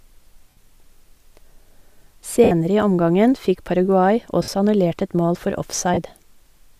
Senere i omgangen fikk Paraguay også annullert et mål for offside.